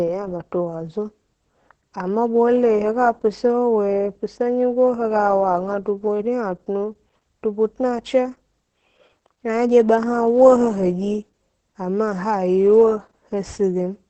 dari yna ba tu wazo, ama bole he ga pise 'wo wo, pise nyigo he ga wo a gna dubu ynatnu, dubu tnacha, ayna ndye ba hna wo he he dyi ama ha yi ewo he si ge m,